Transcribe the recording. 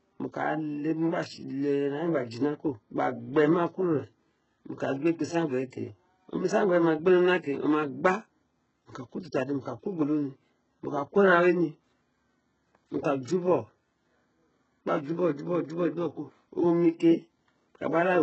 mo kāa lēē gba le eren we gba tan kuro me ka abr ekpo lengue we ke ekpotsangue we wo ma gbi hr una ke o ma gbāā oko ka ko futa ni wo ko ogolo ni wo ka ju bogho gba ju bogho ju boale ju bogho ju bogho kuro ke omi ke ti a gba gagra